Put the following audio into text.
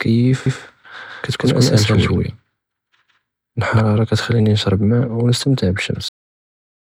אִתְּתַכִּיף כַּתְכוּן אַסְהַל שְוִיַּה, לְחַרַארַה כִּתְחַלִּינִי נְשְרַבּ מַאא וּנְסְתַמְתֵע בִּשְשַּמְס